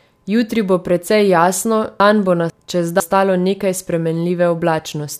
Jutri bo precej jasno, čez dan bo nastalo nekaj spremenljive oblačnosti.